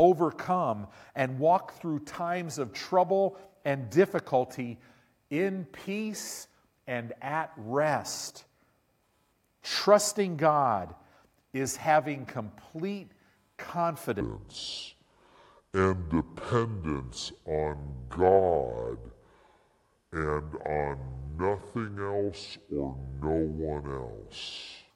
overcome and walk through times of trouble and difficulty in peace and at rest. Trusting God is having complete confidence and dependence on God and on nothing else or no one else.